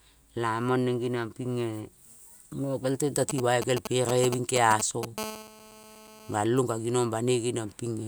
lamong neng geniong banoi geniongpingea